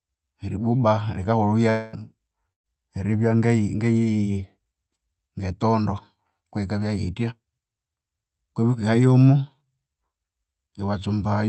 Eribuba rikahulawamu eribya ngeyi ngeyi ngetonto kuyikabya yitya. Wukabya wukiha yomo iwatsumbayo